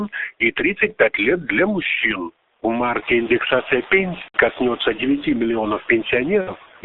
и 35 лет для мужчин. В марте индексация пенсии коснется 9 миллионов пенсионеров